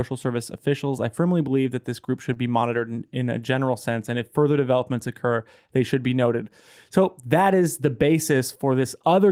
social service officials. I firmly believe that this group should be monitored in, in a general sense, and if further developments occur, they should be noted. So that is the basis for this other